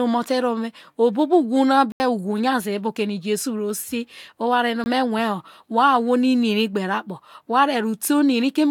bo ubo uwhu na ize uwhu na be ro nya ze he besino̱ jesu ro se oware no me rie ho wa ahwo no ini ria kpe ria akpo wha ro̱ ero̱ ro